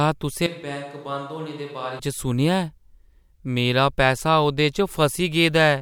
तुसें बैंक बंद होने दे बारे च सुनेआ ऐ? मेरा पैसा ओह्दे च फसी गेदा ऐ।